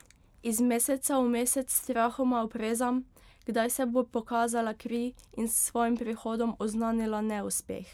Iz meseca v mesec strahoma oprezam, kdaj se bo pokazala kri in s svojim prihodom oznanila neuspeh.